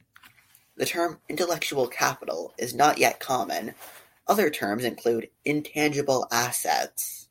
The term "intellectual capital" is not yet common; other terms include "intangible assets".